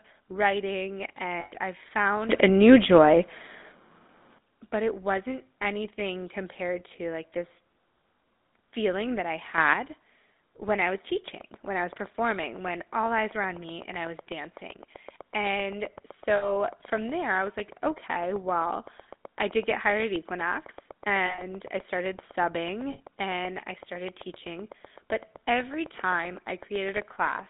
writing and I've found a new joy. But it wasn't anything compared to like this feeling that I had when I was teaching, when I was performing, when all eyes were on me and I was dancing. And so from there, I was like, okay, well, I did get hired at Equinox and I started subbing and I started teaching. But every time I created a class,